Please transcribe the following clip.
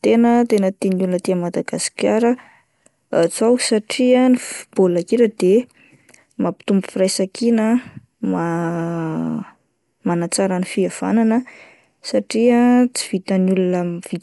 tena tian'ny olona aty Madagasikara atao satria ny fo-baolina kitra de mampitombo firaisankina, manatsara ny fihavanana satria tsy vitan'ny olona